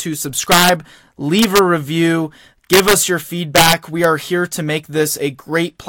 to subscribe, leave a review, give us your feedback. We are here to make this a great